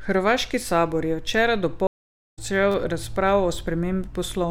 Hrvaški sabor je včeraj dopoldne začel razpravo o spremembi